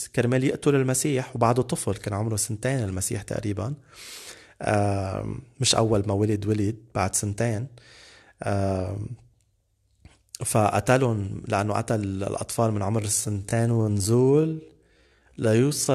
كرمال يقتل المسيح وبعده طفل كان عمره سنتين المسيح تقريبا مش أول ما ولد ولد بعد سنتين فقتلهم لأنه قتل الأطفال من عمر سنتين ونزول ليوصل